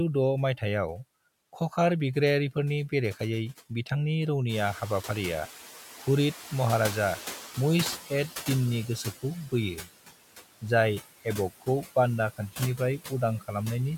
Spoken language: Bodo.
मायथाइयाव ख'खार बिग्रायारिफोरनि बेरेखायै बिथांनि रौनिया हाबाफारिया घुरिद महाराजा मुइज़ एड-दीननि गोसोखौ बोयो, जाय ऐबकखौ बान्दा खान्थिनिफ्राय उदां खालामनायनि